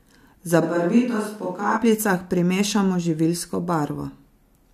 Za barvitost po kapljicah primešamo živilsko barvo.